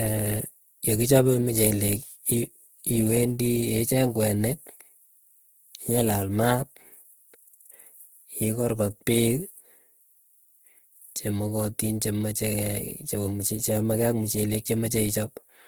yekichope muchelek iwendi icheng kwenik nyelal maat, ikorkot peek chemokoting chemoche. Cheyame kei ak muchelek chemache ichop